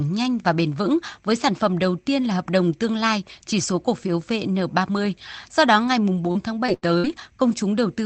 nhanh và bền vững với sản phẩm đầu tiên là hợp đồng tương lai, chỉ số cổ phiếu VN30. Do đó ngày 4 tháng 7 tới, công chúng đầu